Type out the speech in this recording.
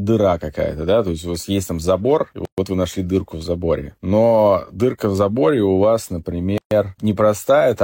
дыра какая-то, да? То есть у вас есть там забор, и вот вы нашли дырку в заборе. Но дырка в заборе у вас, например, непростая